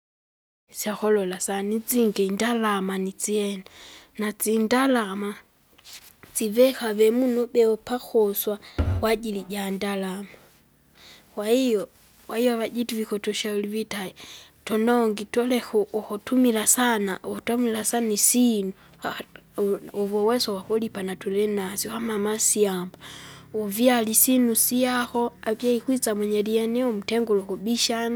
isi syakulola sana, isingi indalama nisyene, nasindalama sivikave emunu ubie upakuswa kwajili jandalama. Kwahiyo, kwahiyo avajitu vikutushauri vitae, tunongi tuleku ukutumila sana, ukutomira sana isinu pahata uvu- uvuweso wakulipa natulinasyo kama masyamba, uvyale isinu syako, apyaikwisa mwenye lienie umtengure ukubisha